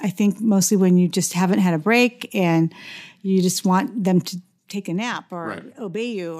I think, mostly when you just haven't had a break and you just want them to take a nap or right. obey you